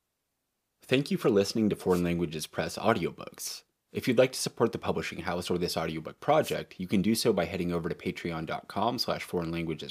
Thank you for listening to Foreign Languages Press audiobooks. If you'd like to support the publishing house or this audiobook project, you can do so by heading over to patreon.com slash foreign languages